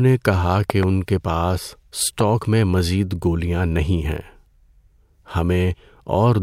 نے کہا کہ ان کے پاس اسٹاک میں مزید گولیاں نہیں ہیں۔ ہمیں اور